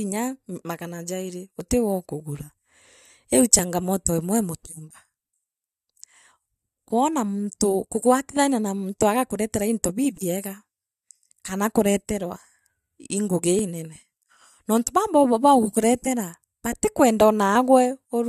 nya magana jairi gutiwe ukugúra iu ii changamoto emwee mutumba. Kwona muntu kugwatithania na muntu agakaretera into bibiega kana kureterwa ii ngugi iinen. e noontu baa boo baagu kuretera batikwenda naagwe